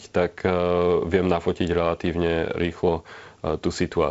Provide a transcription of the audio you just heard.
tak uh, viem nafotiť relatívne rýchlo uh, tú situáciu.